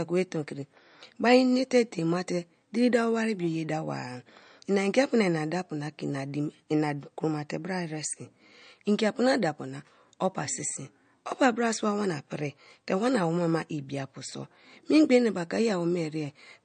be tomkri ba inete dein mate diri dawo wari bo ye dawo iningiapu ina dapuna ina kro mate bra eresi ngiapu na daapuna o pasisi o pa brasua wana pri te wa na wome ma ibia puso, memgba eneba kai awome ere